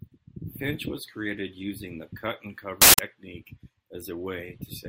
Finch was created using the cut-and-cover technique as a way to